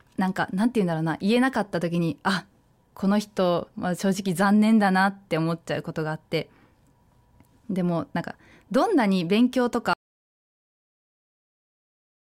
なんか何て言うんだろうな言えなかった時にあこの人、まあ、正直残念だなって思っちゃうことがあってでもなんかどんなに勉強とか